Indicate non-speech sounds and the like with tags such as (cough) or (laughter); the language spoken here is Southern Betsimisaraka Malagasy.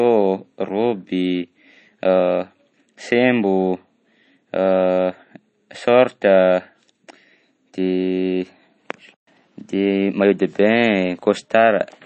raoby, (hesitation) sembo, (hesitation) sôrta, (noise) de (noise) de maillot de bain, costard a.